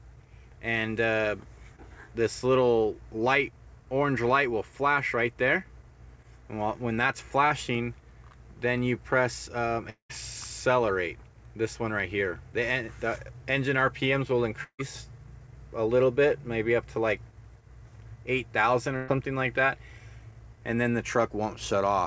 and uh, this little light, orange light, will flash right there. And while, when that's flashing, then you press um, accelerate. This one right here. The, en the engine RPMs will increase a little bit, maybe up to like 8,000 or something like that. And then the truck won't shut